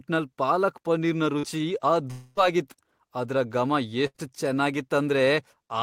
ನಲ್ ಪಾಲಕ್ ಪನೀರ್ನ ರುಚಿ ಅದ್ಬುತವಾಗಿತ್. ಅದ್ರ ಗಮ ಎಷ್ಟ್ ಚೆನ್ನಾಗಿತ್ ಅಂದ್ರೆ